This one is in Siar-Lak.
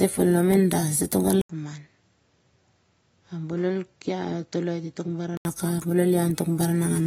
ep faslinom el das itsah tongau lakman. ap bel ol toloi ati tok baran akak, bel ol ian tok